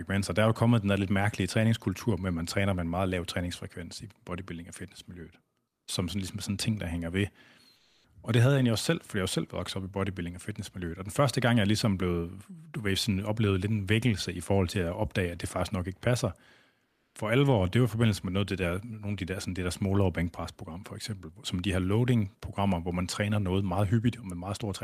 Manser, der er jo kommet den der lidt mærkelige træningskultur, med at man træner med en meget lav træningsfrekvens i bodybuilding og fitnessmiljøet, som sådan, ligesom sådan en ting, der hænger ved. Og det havde jeg egentlig også selv, for jeg jo selv vokset op i bodybuilding og fitnessmiljøet. Og den første gang, jeg ligesom blev, du ved, sådan oplevede lidt en vækkelse i forhold til at opdage, at det faktisk nok ikke passer, for alvor, det var i forbindelse med noget det der, nogle af de der, sådan det der small program for eksempel, som de her loading-programmer, hvor man træner noget meget hyppigt og med meget stor